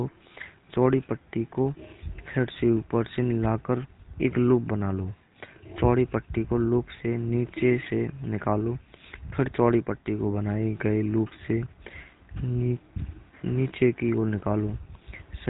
चोड़ी पट्टी को फिर से ऊपर से मिल कर एक लुप बना लो। चोड़ी पट्टी को लुप से नीचे से निकालो। या फिर चोड़ी पट्टी को बना कर लुप से नीचे से निकालो। चोड़ी पट्टी को बनाए गए लुप से नीचे की या निकालो।